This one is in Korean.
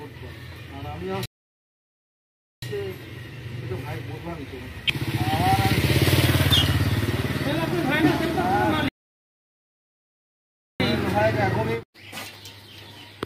안녕하세요. 좀 많이 못 하겠죠. যে